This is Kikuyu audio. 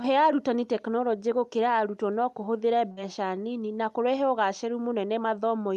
Kũhe arutani tekinoronjĩ gũkĩra arutwo no kũhũthĩre mbeca nini na kũrehe ũgaacĩru mũnene mathomo-inĩ.